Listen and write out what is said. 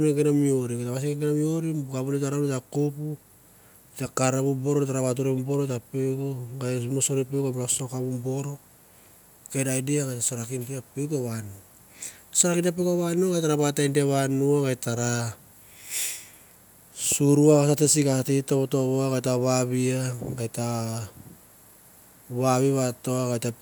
i gegen mi oir ai ta kopu ta kar bobor ta sor peuk ta soka mi bor kenda nge sorakia peuk i wanu et ta ra surua te sikati tovo tovo et ta vavira a vaive vato va et ta